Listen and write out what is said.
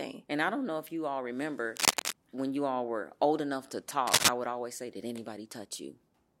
And I don't know if you all remember when you all were old enough to talk. I would always say, "Did anybody touch you?"